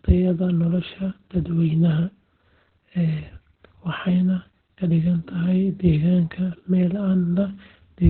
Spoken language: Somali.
tayada nolosha dadweynaha waxayna ka dhigtaa deegaanka meel aan la